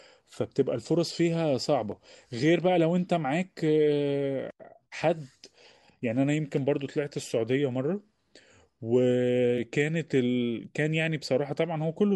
فبتبقى الفرص فيها صعبة غير بقى لو انت معاك آه، حد يعني انا يمكن برضو طلعت السعودية مرة وكانت ال... كان يعني بصراحة طبعا هو كله